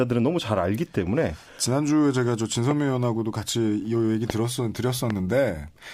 이자들은 너무 잘 알기 때문에 지난주에 제가 저 진선미 의원하고도 같이 이 얘기 들었었 었는데